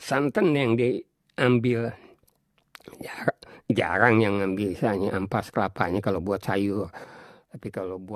santan, ye yang diambil jarang yang ambil istilahnye ampas kelapanye kalau buat sayur, tapi kalau buat